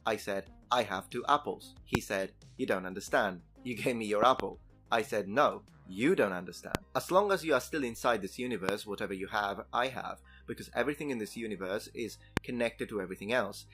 I said, I have two apples. He said, You don't understand. You gave me your apple. I said, No, you don't understand. As long as you are still inside this universe, whatever you have, I have, because everything in this universe is connected to everything else.